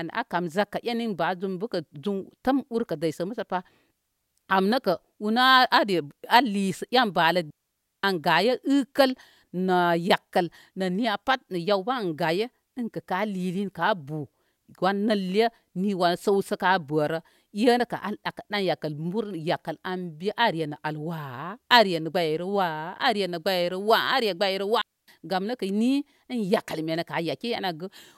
an akam zakka eni ba zum bə kə zum təm ur kə dəy sə musəpá kan nəkə urnə are a lisə em balə an gaye əkəl nə yakəl nə niya pat nə yaw bə an gaye ənkə a li lin ka a bo wən nəlle ni wan səw sə ka bərə. é nəkə a ɗakə ɗan yakəl burlə, yakəl an bé al waa, áré nə gbəi ai rə waa, are gbəi ai rə waa gam nəkə ni? In yakəl menə kə an yake.